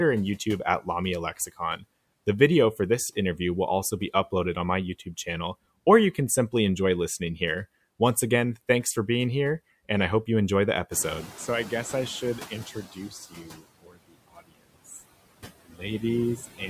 and YouTube at Lamia Lexicon. The video for this interview will also be uploaded on my YouTube channel, or you can simply enjoy listening here. Once again, thanks for being here, and I hope you enjoy the episode. So, I guess I should introduce you for the audience. Ladies